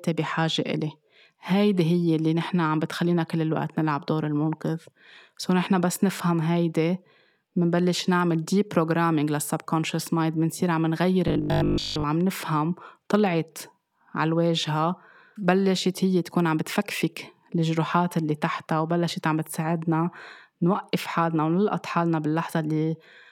بحاجة إلي هيدي هي اللي نحن عم بتخلينا كل الوقت نلعب دور المنقذ سو نحن بس نفهم هيدي منبلش نعمل دي بروجرامينج للسبكونشس مايند بنصير عم نغير البرمجة وعم نفهم طلعت على الواجهة بلشت هي تكون عم بتفكفك الجروحات اللي تحتها وبلشت عم بتساعدنا نوقف حالنا ونلقط حالنا باللحظة اللي